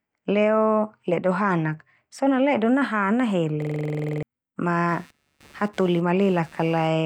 leo ledo hanak, so na ledo naha nahele. Ma hatoli malelak ka lae,